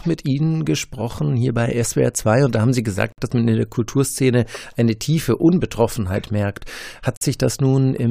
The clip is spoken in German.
mit Ihnen gesprochen, hier bei SWR 2, und da haben Sie gesagt, dass man in der Kulturszene eine tiefe Unbetroffenheit merkt. Hat sich das nun im